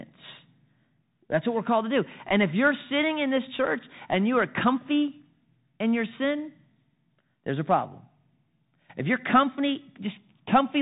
That's what we're called to do. And if you're sitting in this church and you are comfy in your sin, there's a problem. If you're comfy, just comfy